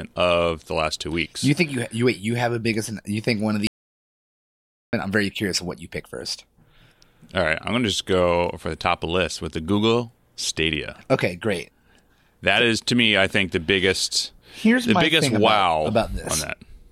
of the last two weeks. You think you you wait you have a biggest you think one of I'm very curious of what you pick first. All right, I'm gonna just go for the top of the list with the Google Stadia. Okay, great. That is to me, I think the biggest. Here's the biggest wow about, this.